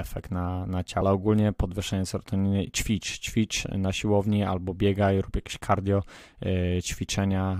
efekt na, na ciało. Ale ogólnie podwyższenie serotoniny, ćwicz, ćwicz na siłowni albo biegaj, rób jakieś cardio, e, ćwiczenia,